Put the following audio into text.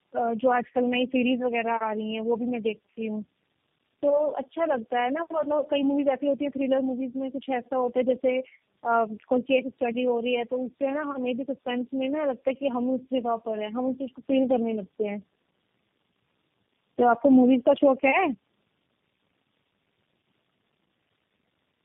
अ, जो आजकल नई सीरीज वगैरह आ रही हैं वो भी मैं देखती हूँ तो अच्छा लगता है ना मतलब कई मूवीज ऐसी होती हैं थ्रिलर मूवीज में कुछ ऐसा होता है जैसे अ, कोई केस स्टडी हो रही है तो उससे ना हमें भी सस्पेंस में ना लगता है कि हम उस जगह पर है हम उस चीज को फील करने लगते हैं तो आपको मूवीज का शौक है